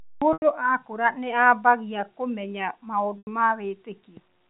Mũndũ akũra nĩ aambagia kũmenya maũndũ ma wĩtĩkio